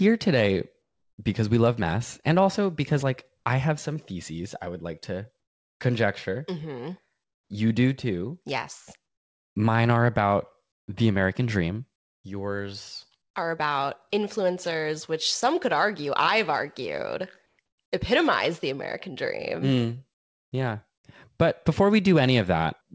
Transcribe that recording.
here today because we love mess and also because like I have some theses I would like to conjecture. Mm-hmm. You do too. Yes. Mine are about the American dream. Yours are about influencers, which some could argue I've argued. Epitomize the American dream. Mm, yeah. But before we do any of that,